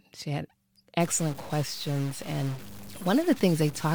She had excellent questions. And one of the things they talked